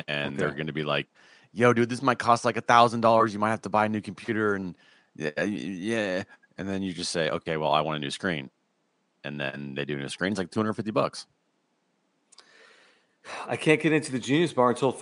and okay. they're going to be like, "Yo, dude, this might cost like a thousand dollars. You might have to buy a new computer." And yeah, yeah, and then you just say, "Okay, well, I want a new screen," and then they do a new screen. It's like two hundred fifty bucks. I can't get into the Genius Bar until